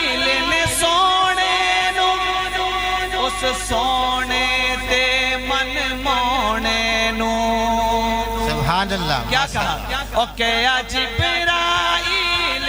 ने सोने उस सोने सुभान अल्लाह क्या कहा ओ कहया जिब्राइल